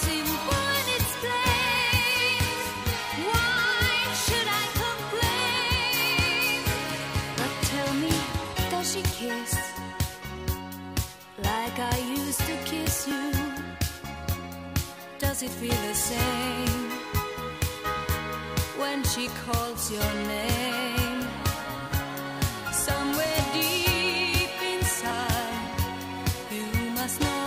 to kiss you? Does it feel the same when she calls your name? Somewhere deep inside, you must know